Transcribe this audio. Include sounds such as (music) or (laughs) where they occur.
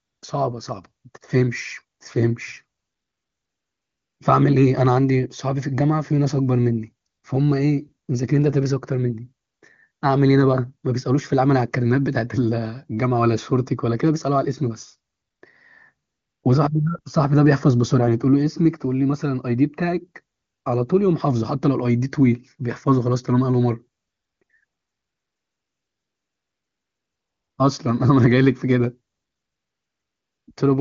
صعبة صعبة ما تتفهمش ما تتفهمش فاعمل ايه انا عندي صحابي في الجامعة في ناس اكبر مني فهم ايه مذاكرين داتابيز اكتر مني اعمل ايه انا بقى ما بيسالوش في العمل على الكلمات بتاعت ال- الجامعة ولا شورتك ولا كده بيسالوا على الاسم بس وصاحبي ده صاحبي ده بيحفظ بسرعة يعني تقول له اسمك تقول لي مثلا الاي دي بتاعك على طول يقوم حافظه حتى لو الاي دي طويل بيحفظه خلاص طالما قاله مرة اصلا (laughs) انا ما انا جاي لك في كده قلت له